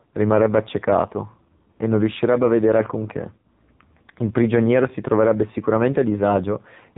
rimarrebbe accecato e non riuscirebbe a vedere alcunché. Il prigioniero si troverebbe sicuramente a disagio e